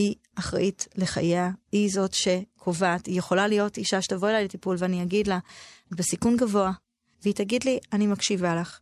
היא אחראית לחייה, היא זאת שקובעת, היא יכולה להיות אישה שתבוא אליי לטיפול ואני אגיד לה, את בסיכון גבוה, והיא תגיד לי, אני מקשיבה לך.